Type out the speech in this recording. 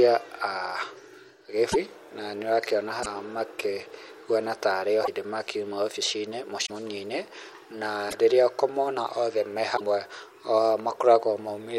a gĩ na nĩ ũrakĩona haha makĩhuaha ta rĩ o hĩndĩ makiuma wobici-inĩ mũcemanio-inĩ na rĩrĩa ũkũmona othe me hamwe makoragwo maumĩte